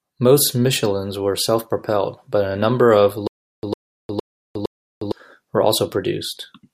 Most Michelines were self-propelled, but a number of were also produced.